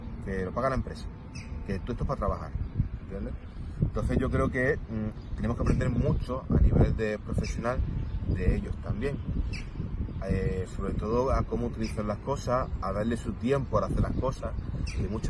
que lo paga la empresa, que tú esto es para trabajar. Entonces yo creo que mm, tenemos que aprender mucho a nivel de profesional de ellos también. Eh, sobre todo a cómo utilizan las cosas, a darle su tiempo para hacer las cosas, que muchas